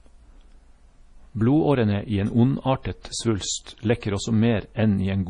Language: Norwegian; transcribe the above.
Blodårene i en ondartet svulst lekker også mer enn i en